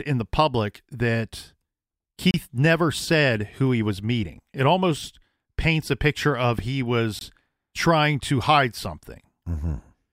in the public that Keith never said who he was meeting. It almost paints a picture of he was trying to hide something, mm-hmm.